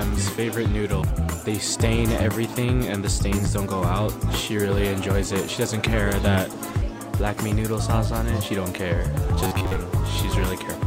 favorite noodle. They stain everything and the stains don't go out. She really enjoys it. She doesn't care that black meat noodle sauce on it. She don't care. Just kidding. She's really careful.